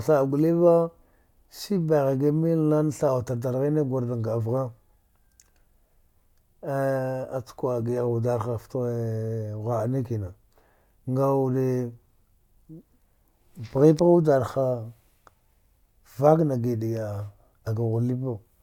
tha’a guliva sibaghi gamilnana tha’auta agtine gur da nga a vgha a cha kwa gi’a gha ga vjarha ftee ghwa’a nikina gnaude pghi-pgha vjarha vak na gi’a da gi’a aga ghulib va